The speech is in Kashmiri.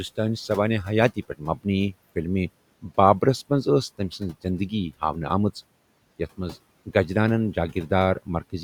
ہندوستٲنۍ سوانہِ حیٲتی پیٚٹھ مبنی فِلمہِ بابرس منز ٲس تٔمۍ سٕنز زِندگی ہاونہٕ آمٕژ، یتھ منز گجانن جاگیردار مرکزی